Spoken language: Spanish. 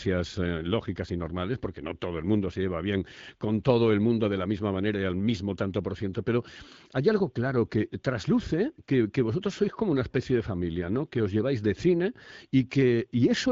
eh, lógicas y normales, porque no todo el mundo se lleva bien con todo el mundo de la misma manera y al mismo tanto por ciento, pero hay algo claro que trasluce que, vosotros sois como una especie de familia, ¿no? Que os lleváis de cine y que, y eso